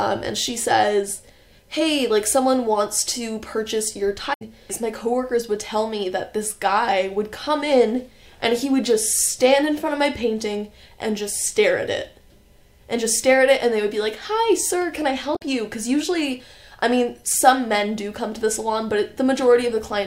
um, and she says, hey, like someone wants to purchase your tiger My coworkers would tell me that this guy would come in and he would just stand in front of my painting and just stare at it. And just stare at it, and they would be like, Hi, sir, can I help you? Because usually I mean, some men do come to the salon, but the majority of the